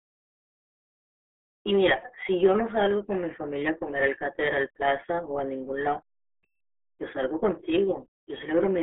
y mira, si yo no salgo con mi familia a comer al Catedral Plaza o a ningún lado, yo salgo contigo, yo celebro mi